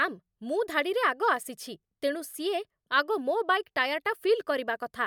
Ma'am, ମୁଁ ଧାଡ଼ିରେ ଆଗ ଆସିଛି, ତେଣୁ ସିଏ ଆଗ ମୋ' ବାଇକ୍ ଟାୟାର୍‌ଟା ଫିଲ୍ କରିବା କଥା ।